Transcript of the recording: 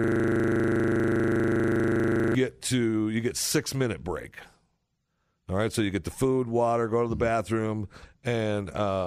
get to you get six minute break. All right, so you get the food, water, go to the bathroom, and uh,